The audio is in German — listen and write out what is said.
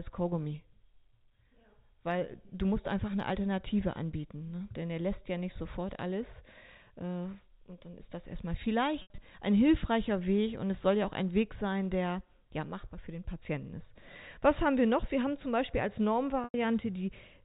Kaugummi weil du musst einfach eine Alternative anbieten, ne? denn er lässt ja nicht sofort alles. Äh, und dann ist das erstmal vielleicht ein hilfreicher Weg und es soll ja auch ein Weg sein, der ja machbar für den Patienten ist. Was haben wir noch? Wir haben zum Beispiel als Normvariante die